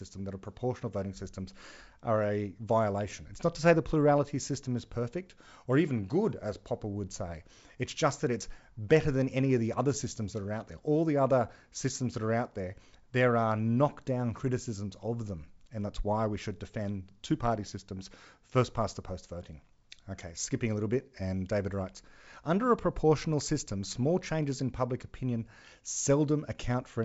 system, that are proportional voting systems, are a violation. It's not to say the plurality system is perfect or even good, as Popper would say. It's just that it's better than any of the other systems that are out there. All the other systems that are out there, there are knockdown criticisms of them. And that's why we should defend two party systems, first past the post voting. Okay, skipping a little bit, and David writes Under a proportional system, small changes in public opinion seldom account for